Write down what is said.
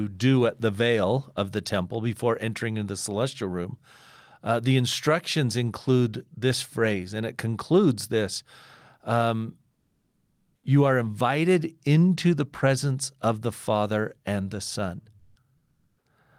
do at the veil of the temple before entering into the celestial room. Uh, the instructions include this phrase, and it concludes this um, You are invited into the presence of the Father and the Son.